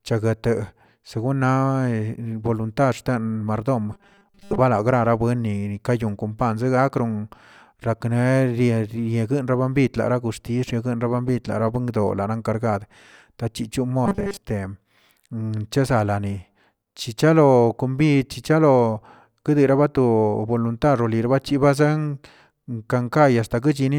chaguete según naa voluntad xkan domə debuala grarabuen yeni kon panzeꞌn rakron rakneli yegri rabuen klara joxtish rembara bit knaraw nwindo knaran nkargad tachichon modə chesazani chichalo konbid chichalo kedilabato voluntad lirobay zibazen kankay hasta